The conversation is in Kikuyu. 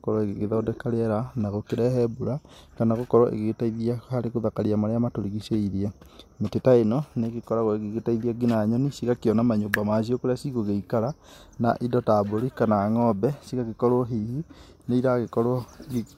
gũkorwo ĩgĩthondeka rĩera na gũkĩrehe mbura, kana gũkorwo ĩgĩgĩteithia harĩ gũthakaria marĩa matũrigicĩirie, mĩtĩ ta ĩno nĩ ĩgĩkoragwo ĩgĩteithia nginya nyoni, cigakĩona manyũmba macio kũrĩa cigũgikara, na indo ta mbũri kana ng'ombe cigagĩkorwo hihi nĩ iragĩkorwo